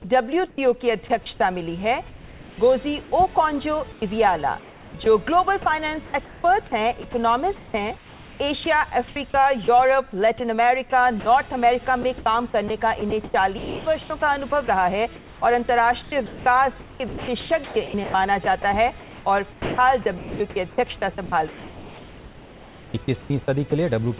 W की अध्यक्षता मिली है गोजी ओ कॉन्जो इवियाला जो ग्लोबल फाइनेंस एक्सपर्ट हैं इकोनॉमिस्ट हैं Asia Africa Europe Latin America North America में काम करने का इन्हें 40 वर्षों का अनुभव रहा है और अंतर्राष्ट्रीय विकास के विशेषज्ञ इन्हें माना जाता है और फिलहाल डब्ल्यू की अध्यक्षता संभाल रही हैं इक्कीसवीं सदी के लिए डब्ल्यू